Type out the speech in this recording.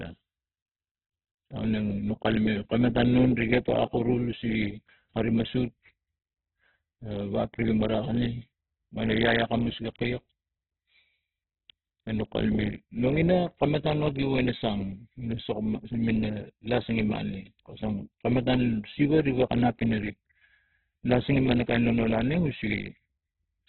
Aunenge kawa no kalume kama ta non akarol sege kari masut wak pira marakani mara iai akamus ga kaiiak eno kalume kamat givo ina sang in sokoma ina lasine mana kosong kamat tan sive igo woka nap ina rik lasine lo kain nonol aneng usege